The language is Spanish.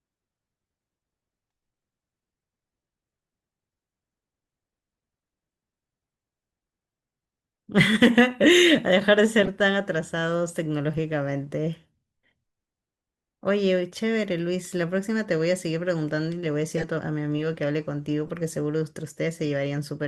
A dejar de ser tan atrasados tecnológicamente. Oye, chévere, Luis. La próxima te voy a seguir preguntando y le voy a decir a, tu- a mi amigo que hable contigo porque seguro que ustedes se llevarían súper